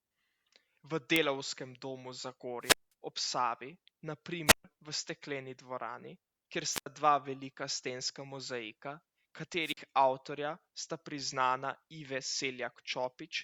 V Delavskem domu Zagorje ob Savi na primer v stekleni dvorani, kjer dva velika stenska mozaika, katerih avtorja sta priznana Ive Seljak Čopič